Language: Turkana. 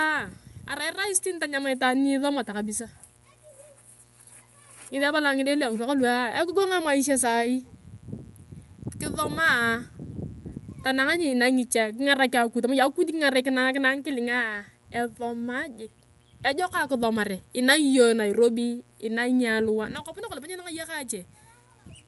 arai rais tani tonyam itaan nisomat kabisa ngesi abalaa ngide lua ngirwa kalua egogong emaisha saii kisomaa tanang ni inanga cha kingarok akuj tama iyong akuj kingarakinae nakinae ngikilinga esomaa jik ejok akisomare inanga iyong nairobi inangi aluwae nakop nakalong nyienanga iyong ka ache